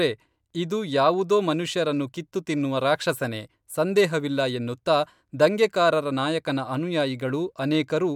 ಇದು ಯಾವುದೋ ಮನುಷ್ಯರನ್ನು ಕಿತ್ತು ತಿನ್ನುವ ರಾಕ್ಷಸನೇ, ಸಂದೇಹವಿಲ್ಲ ಎನ್ನುತ್ತಾ ದಂಗೆಕಾರರ ನಾಯಕನ ಅನುಯಾಯಿಗಳು ಅನೇಕರು